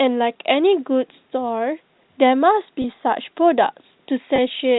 and like any good store there must be such products to satiate